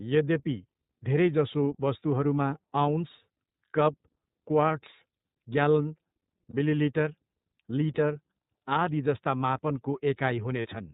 यद्यपि, धेरैजसो वस्तुहरूमा ounce, cup, quarts, gallon, millilitre, litre, आदि जस्ता मापनको एकाइ हुनेछन्।